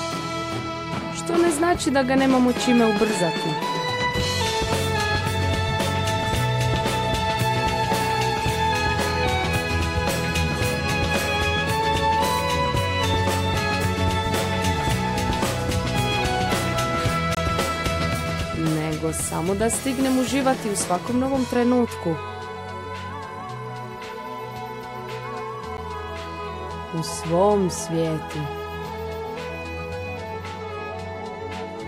Što ne znači da ga nemamo čime ubrzati. samo da stignem uživati u svakom novom trenutku. U svom svijetu.